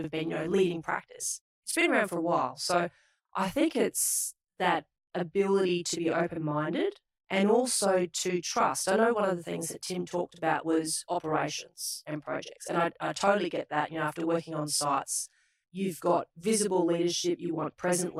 have been, you know, leading practice. It's been around for a while. So I think it's that ability to be open minded and also to trust. I know one of the things that Tim talked about was operations and projects. And I, I totally get that. You know, after working on sites, you've got visible leadership, you want present